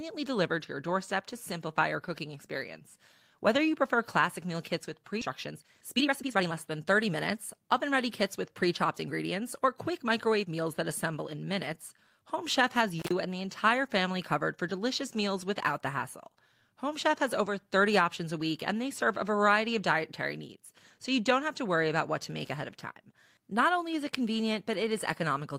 delivered to your doorstep to simplify your cooking experience. Whether you prefer classic meal kits with pre instructions, speedy recipes ready in less than 30 minutes, oven ready kits with pre chopped ingredients, or quick microwave meals that assemble in minutes, Home Chef has you and the entire family covered for delicious meals without the hassle. Home Chef has over 30 options a week and they serve a variety of dietary needs, so you don't have to worry about what to make ahead of time. Not only is it convenient, but it is economical